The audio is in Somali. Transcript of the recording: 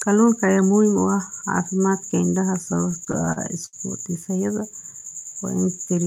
Kalluunka ayaa muhiim u ah caafimaadka indhaha sababtoo ah isku-dhisyada omega-3.